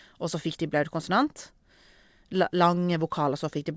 Og så fikk de blaut konsonant la lang vokal, og så fikk de